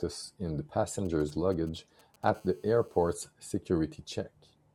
cactus in a passenger's luggage at the airport's security check.